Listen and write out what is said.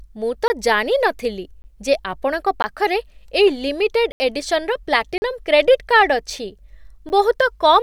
ମୁଁ ତ ଜାଣି ନଥିଲି ଯେ ଆପଣଙ୍କ ପାଖରେ ଏଇ ଲିମିଟେଡ଼ ଏଡିସନର ପ୍ଲାଟିନମ୍ କ୍ରେଡିଟ୍ କାର୍ଡ଼୍ ଅଛି । ବହୁତ କମ୍